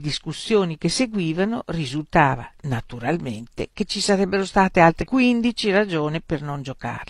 discussioni che seguivano risultava naturalmente che ci sarebbero state altre quindici ragioni per non giocarla.